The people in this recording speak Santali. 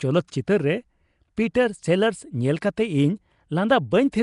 ᱪᱚᱞᱚᱛ ᱪᱤᱛᱟᱹᱨ ᱨᱮ ᱯᱤᱴᱟᱨ ᱥᱮᱞᱟᱨᱥ ᱧᱮᱞ ᱠᱟᱛᱮ ᱤᱧ ᱞᱟᱸᱫᱟ ᱵᱟᱹᱧ ᱛᱷᱤᱨ